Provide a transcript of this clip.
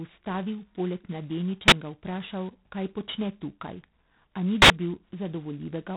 ustavil poleg mladeniča in ga vprašal, kaj počne tukaj, a ni dobil zadovoljivega